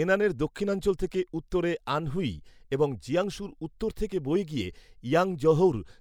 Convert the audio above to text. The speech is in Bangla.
হেনানের দক্ষিণাঞ্চল থেকে উত্তরে আনহুই এবং জিয়াংসুর উত্তর থেকে বয়ে গিয়ে ইয়াংজহৌর